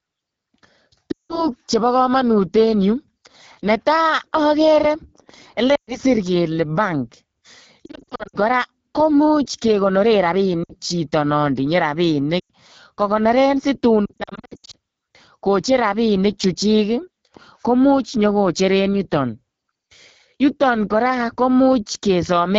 chebo kamanut en yu. Netai agere elekakisir kele bank. Yuton kora komuch kegonoren rapinkik chito non tinye rapinik, kokonoren situn kamach kocher rapini chuchik komuch nyokocher en yuton. Yuton kora, komuch kesime